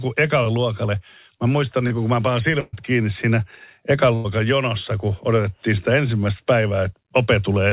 kun ekalle luokalle, mä muistan niin kun mä paan silmät kiinni siinä ekan luokan jonossa, kun odotettiin sitä ensimmäistä päivää, että ope tulee